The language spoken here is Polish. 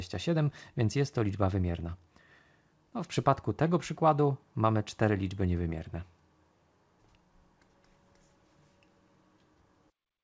27, więc jest to liczba wymierna. No, w przypadku tego przykładu mamy 4 liczby niewymierne.